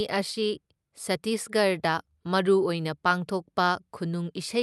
ꯑꯁꯤ ꯁꯠꯇꯤꯁꯒꯔꯗ ꯃꯔꯨꯑꯣꯏꯅ ꯄꯥꯡꯊꯣꯛꯄ ꯈꯨꯅꯨꯡ ꯏꯁꯩꯒꯤ